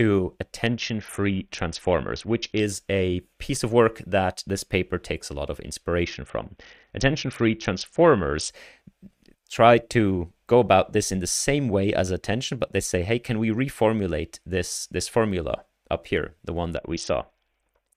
to attention-free transformers, which is a piece of work that this paper takes a lot of inspiration from. Attention-free transformers try to go about this in the same way as attention, but they say, hey, can we reformulate this, this formula up here, the one that we saw?